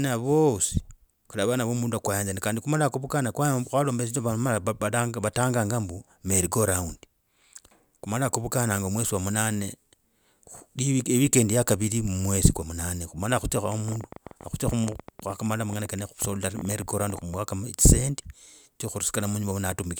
ava uoso kalawa omundu wo kuhenza kandi kumala kuvukana khwaromba eshindu sha vataganga ombu merry go round kumola kuvukananga mwezi kwa munane. Weekend ya kaviri mu mwezi kwa munane kumala kuzya womunde nokuzya khwakamala mangana korako merry go round. Kiniwokoma dzisendi dzyo kusikala munyumba uno atumikiraa.